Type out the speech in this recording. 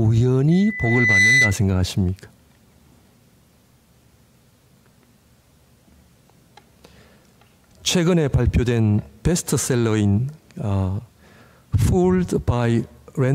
우연히 복을 받는다 생각하십니까? 최근에 발표된 베스트셀러인 어, Fooled by